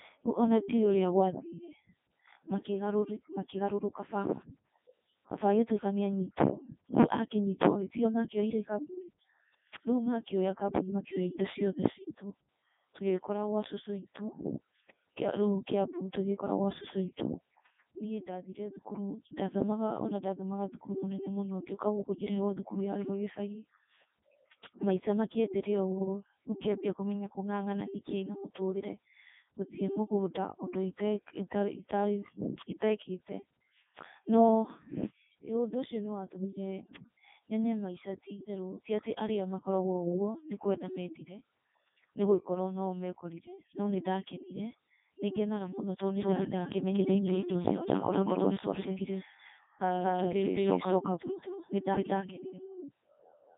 rĩu ona ndĩo ũrĩa gwathire, makĩgarũrĩ, makĩgarũrũka baba, baba agĩtwĩka nĩ anyitwo, rĩu akĩnyitworĩ, tio makĩowire kambuni, rĩu makĩoya kambuni makĩoya indo ciothe citũ, tũgĩkora gwa cucu witũ, kĩa rĩu Kiambu, tũgĩkora gwa cucu witũ, niĩ ndathire thukuru, ndathoma ona ndathomaga thukuru mũnene mũno, ngĩũka gũkũ ngĩrehwo thukuru yarĩ ho gĩcagi, maica ma kĩ [endelea] ũguo, rĩu ngĩambia kũmenya kũng'ang'ana nĩ kĩĩ na mũtũrĩre, gũthiĩ mũgũnda ũndũ , itekĩte, no, ĩ ũndũ ũcio nĩ watũmire, yone maica tĩtherũ, ti atĩ arĩa makoragwo ũguo nĩ kwenda mendire, nĩ gwĩkora onao mekorire, no nĩ ndakenire, nĩ ngenaga mũno tondũ nĩ ndakĩmenyire indo nyingĩ, onakorwo nĩ twacokire aah tũgĩcoka gwitũ, nĩ ndakenire mũno.